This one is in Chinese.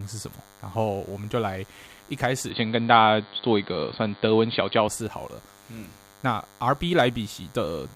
是什么？然后我们就来一开始先跟大家做一个算德文小教室好了。嗯。那 R B 来比锡的